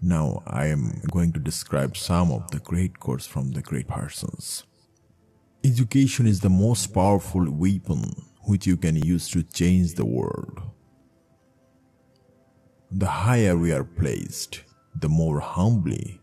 Now I am going to describe some of the great quotes from the great persons. Education is the most powerful weapon which you can use to change the world. The higher we are placed, the more humbly